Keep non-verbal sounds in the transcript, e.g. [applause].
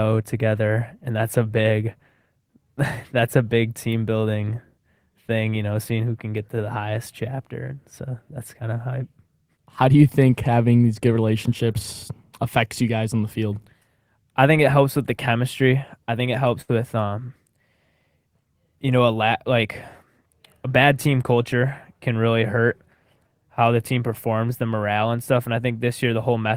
together, and that's a big, [laughs] that's a big team building thing, you know, seeing who can get to the highest chapter. So that's kind of hype. How do you think having these good relationships affects you guys on the field? I think it helps with the chemistry. I think it helps with, um, you know, a la- like a bad team culture can really hurt how the team performs, the morale and stuff. And I think this year the whole message